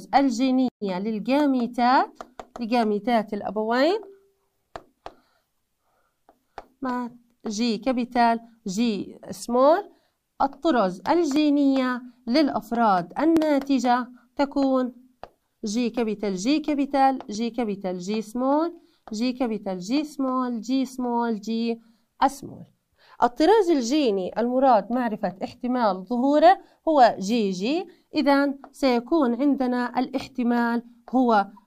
الجينية للجاميتات لجاميتات الأبوين مع جي كابيتال جي سمول الطرز الجينية للأفراد الناتجة تكون جي كابيتال جي كابيتال جي كابيتال جي سمول جي كابيتال جي سمول جي سمول جي, سمول جي أسمول الطراز الجيني المراد معرفة احتمال ظهوره هو جي جي إذا سيكون عندنا الاحتمال هو